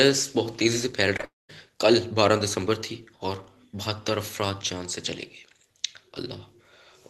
virus बहुत तेज़ी से फैल रहा कल बारह दिसंबर थी और बहत्तर अफराद जान से चले गए अल्लाह